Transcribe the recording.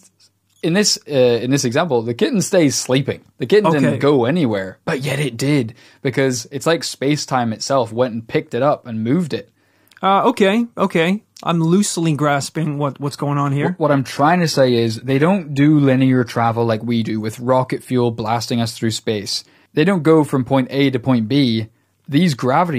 in this uh, in this example, the kitten stays sleeping. The kitten okay. didn't go anywhere, but yet it did because it's like space time itself went and picked it up and moved it. Uh, okay, okay. I'm loosely grasping what, what's going on here. What I'm trying to say is they don't do linear travel like we do with rocket fuel blasting us through space. They don't go from point A to point B these gravity